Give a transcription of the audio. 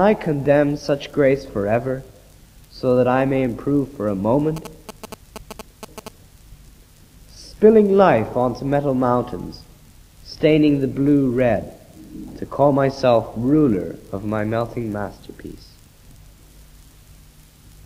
I condemn such grace forever, so that I may improve for a moment? Spilling life onto metal mountains, staining the blue red, to call myself ruler of my melting masterpiece.